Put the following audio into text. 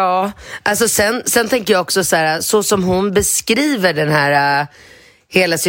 Ja, alltså sen, sen tänker jag också så här, så som hon beskriver den här uh, hela